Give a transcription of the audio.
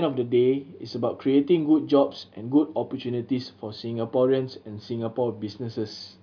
of the day it's about creating good jobs and good opportunities for Singaporeans and Singapore businesses